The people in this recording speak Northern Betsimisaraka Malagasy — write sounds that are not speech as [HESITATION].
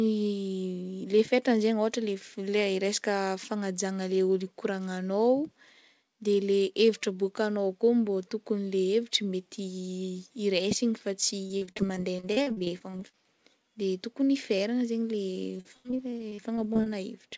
[HESITATION] le fetrany ôhatra le f- le resaka fagnajagna le ôlo ikoragnanao de le hevitra aboakanao kô mbô tokony le hevitry mety [HESITATION] iraisiny fa tsy hevitry mandehandeha be fogna de tokony feragna zaigny le fame- fagnaboahana hevitra.